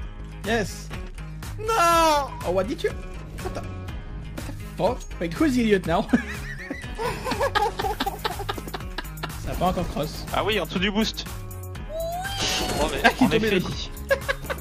Yes! No! Oh, what did you? What the? What the fuck? Wait, who's the idiot now? Ça n'a pas encore cross. Ah oui, en dessous du boost. Oh, mais ah, en effet.